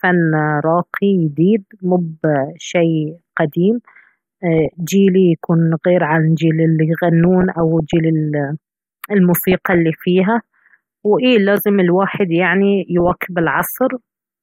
فن راقي يديد مب شيء قديم ايه جيلي يكون غيرعن جيل الي يغنون أو جيل الموسيقى الي فيها وإيه لازم الواحد يعني يواكب العصر